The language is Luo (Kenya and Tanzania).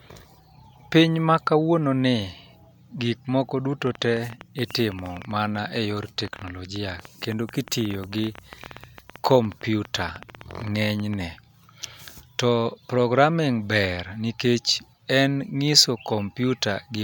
Piny ma kawuono ni, gik moko duto te itimo mana e yor teknolojia. Kendo kitiyo gi kompyuta, ng'eny ne. To programming ber, nikech en ng'iso kompyuta